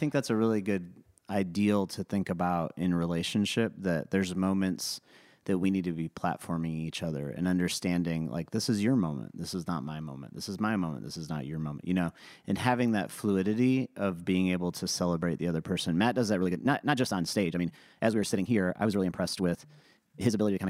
think that's a really good ideal to think about in relationship that there's moments that we need to be platforming each other and understanding like this is your moment this is not my moment this is my moment this is not your moment you know and having that fluidity of being able to celebrate the other person matt does that really good not not just on stage i mean as we were sitting here i was really impressed with his ability to kind of